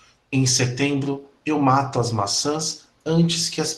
Em setembro, eu mato as maçãs antes que as